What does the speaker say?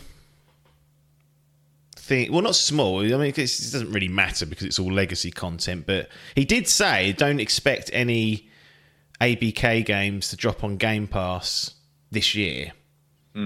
thing. Well, not small. I mean, it doesn't really matter because it's all legacy content. But he did say, don't expect any ABK games to drop on Game Pass this year.